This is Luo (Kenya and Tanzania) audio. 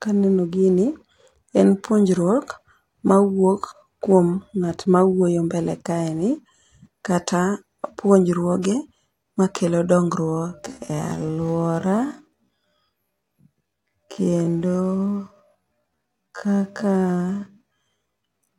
kaneno gini en puojruok mawuok kuom ng'at ma wuoyo mbele kae ni kata puonjruoge makelo dongruok e aluora, kendo kaka